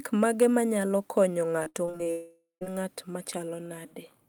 mage ma nyalo konyo ng'ato ng'eyo ng'at ma chalo nade?